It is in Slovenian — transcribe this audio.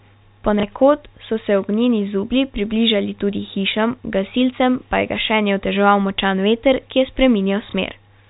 Ponekod so se ognjeni zublji približali tudi hišam, gasilcem pa je gašenje oteževal močan veter, ki je spreminjal smer.